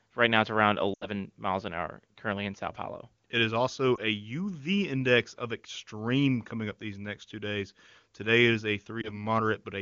Right now, it's around 11 miles an hour currently in Sao Paulo. It is also a UV index of extreme coming up these next two days. Today is a three of moderate, but a